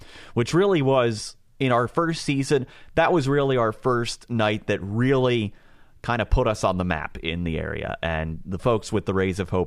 which really was in our first season, that was really our first night that really kind of put us on the map in the area. And the folks with the Rays of Hope